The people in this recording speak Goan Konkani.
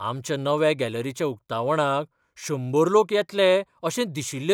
आमच्या नव्या गॅलरीच्या उक्तावणाक शंबर लोक येतले अशें दिशिल्लें